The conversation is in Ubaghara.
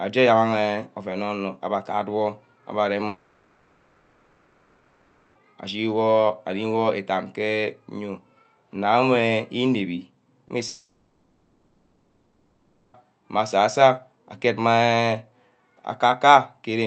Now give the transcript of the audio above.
etu enwe onor mmu nimah, nkumeh inep-ineo, ke nsurnor eje-je mnang meh ele-jeni enwe, yene nshi etu enwe mma gba nji gbob ouen ke edunk, nshini tu ouen ebwe mmu nimeh nkumeh nagha ke ntack gbageh abbeh nagah ouen enwe mmeh ouen ador nne arear inuck mmeh abbeh, mmeh abbeh, mmeh akeb-beh